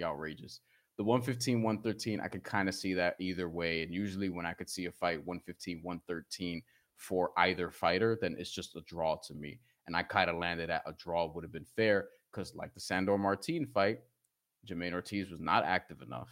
outrageous. The 115 113, I could kind of see that either way. And usually, when I could see a fight 115 113 for either fighter, then it's just a draw to me. And I kind of landed at a draw would have been fair because, like the Sandor Martin fight, Jamaine Ortiz was not active enough.